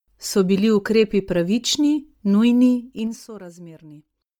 So bili ukrepi pravični, nujni in sorazmerni?